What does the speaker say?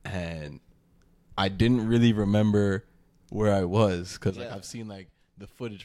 and I didn't really remember where I was because yeah. like I've seen like the footage